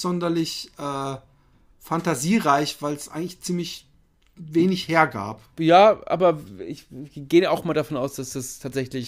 sonderlich äh, fantasiereich, weil es eigentlich ziemlich wenig hergab. Ja, aber ich gehe auch mal davon aus, dass das tatsächlich.